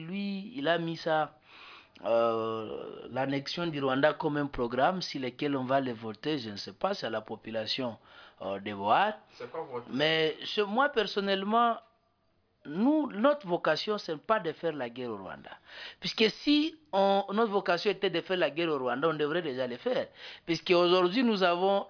lui, il a mis ça euh, l'annexion du Rwanda comme un programme si lequel on va les voter, je ne sais pas, c'est à la population euh, de voir. Mais moi, personnellement, nous, notre vocation, ce n'est pas de faire la guerre au Rwanda. Puisque si notre vocation était de faire la guerre au Rwanda, on devrait déjà le faire. Puisque aujourd'hui, nous avons